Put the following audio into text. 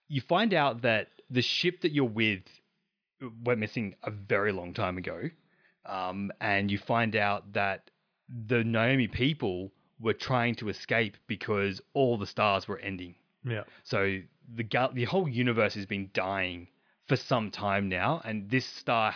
you find out that the ship that you're with went missing a very long time ago. Um, and you find out that the Nomai people were trying to escape because all the stars were ending. Yeah. So the gal- the whole universe has been dying for some time now, and this star